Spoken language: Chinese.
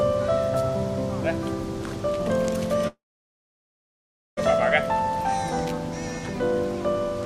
给你找，